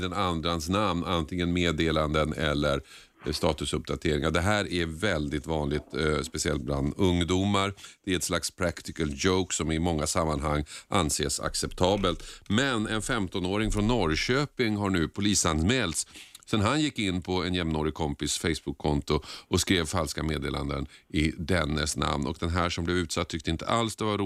den andras namn, antingen meddelanden eller statusuppdateringar. Det här är väldigt vanligt, eh, speciellt bland ungdomar. Det är ett slags practical joke som i många sammanhang anses acceptabelt. Men en 15-åring från Norrköping har nu polisanmälts sen han gick in på en jämnårig kompis Facebook-konto och skrev falska meddelanden i dennes namn. Och den här som blev utsatt tyckte inte alls det var